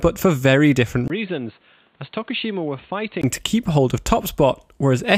but for very different reasons, as Tokushima were fighting to keep hold of top spot, whereas